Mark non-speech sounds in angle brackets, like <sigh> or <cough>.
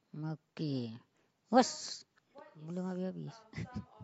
okay what's belum habis habis <laughs>